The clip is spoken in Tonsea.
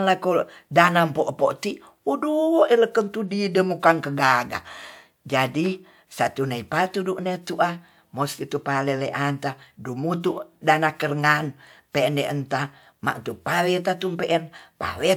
lako dana popoti odo ereken tundi dem kang ko gaga jadi satu nei patu nei tu a mosti tu palelean ta domutu dana keringan pe'nde enta matu pawi tatum pe'en pawetu